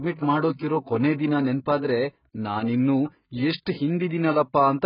submit ಮಾಡೋಕಿರೋ ಕೊನೇ ದಿನ ನೆನ್ಪಾದ್ರೆ ನಾನಿನ್ನೂ ಎಷ್ಟ್ ಹಿಂದಿದಿನಲಪ್ಪ ಅಂತ